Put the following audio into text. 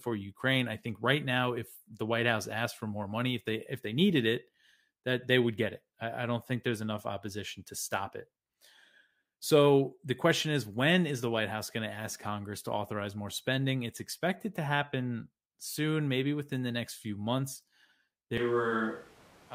for Ukraine," I think right now, if the White House asked for more money, if they if they needed it, that they would get it. I, I don't think there's enough opposition to stop it. So the question is, when is the White House going to ask Congress to authorize more spending? It's expected to happen soon, maybe within the next few months. There were